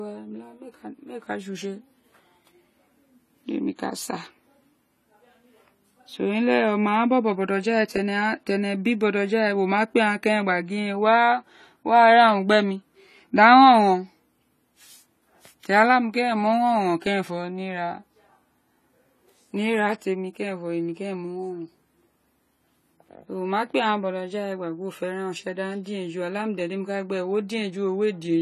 ok mì ka saa owun we leghe tí oma boja we ti ene bí boto ja we wõ ma aghan am wa ra urun gbe mi du a ronron kenenfo ní ira temi kerenfo mo ronron wo ma kpe aghaan boto jo we gba gin wo fe ran utse dí agha ka din eju okmi mo ka gin gbí agham gin wo din eju o we dun